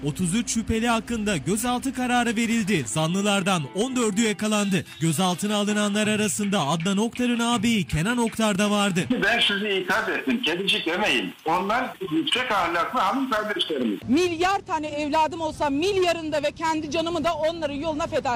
33 şüpheli hakkında gözaltı kararı verildi. Zanlılardan 14'ü yakalandı. Gözaltına alınanlar arasında Adnan Oktar'ın ağabeyi Kenan Oktar da vardı. Ben sizi ikaz ettim. Kedicik demeyin. Onlar yüksek ahlaklı hanım kardeşlerimiz. Milyar tane evladım olsa milyarında ve kendi canımı da onların yoluna feda